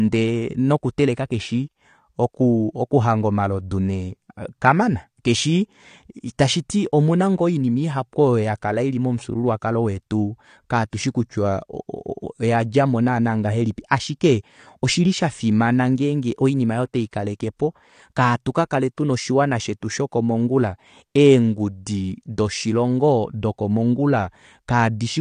ndee nokuteleka keshishi okuhanga omalodu nee kamana keshii tashiti omuna ngoo oinima ihapu oyo yakala ili momufyuululwakalo wetu katushi kutya o- o- o- oyadjamo naana ngahelipi ashike oshili shafimana ngenge oinima aayo otweikalekepo kaatukakale tuna oshiwana shetu shokomongula eengudi doshilongo dokomongula kadishi